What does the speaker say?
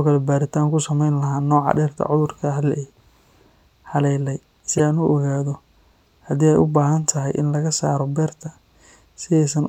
kale baaritaan ku samayn lahaa nooca dhirta cudurku haleelay si aan u ogaado haddii ay u baahantahay in laga saaro beerta si aysan